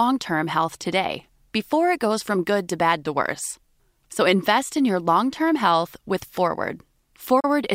long term health today before it goes from good to bad to worse. So invest in your long term health with Forward. Forward is